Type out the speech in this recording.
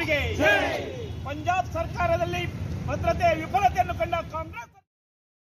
ಅವರಿಗೆ ಪಂಜಾಬ್ ಸರ್ಕಾರದಲ್ಲಿ ಭದ್ರತೆ ವಿಫಲತೆಯನ್ನು ಕಂಡ ಕಾಂಗ್ರೆಸ್ ಸರ್ಕಾರಕ್ಕೆ